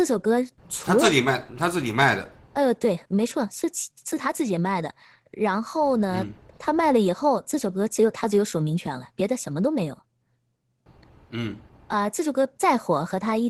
首歌他自己卖，他自己卖的。呃，对，没错，是是他自己卖的。然后呢，他卖了以后，这首歌只有他只有署名权了，别的什么都没有。嗯。啊，这首歌再火和他一